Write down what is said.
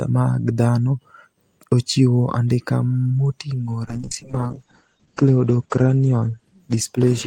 mag dhano ochiwo andika moting`o ranyisi mag Cleidocranial dysplasia.